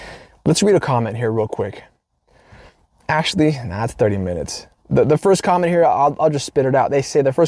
Let's read a comment here real quick. Actually, nah, that's 30 minutes. The, the first comment here, I'll, I'll just spit it out. They say the first